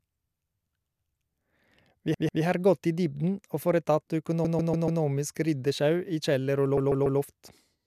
- Vi har gått i dybden og foretatt økonomisk ryddesjau i kjeller og loft.